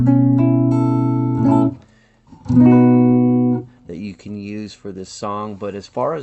that you can use for this song, but as far as